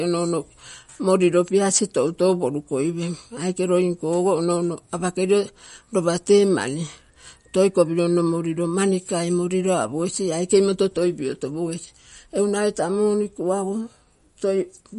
onoono moriro piasi toutou porukoi pem aike roinkogo apogesi ia aike imoto toi piotopogesi, egu nagai taa moni kuago toi